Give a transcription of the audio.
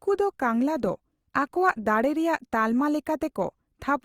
ᱫᱚ ᱠᱟᱝᱞᱟ ᱫᱚ ᱟᱠᱚᱣᱟᱜ ᱫᱟᱲᱮ ᱨᱮᱭᱟᱜ ᱛᱟᱞᱢᱟ ᱞᱮᱠᱟᱛᱮ ᱠᱚ ᱛᱷᱟᱯᱚᱱ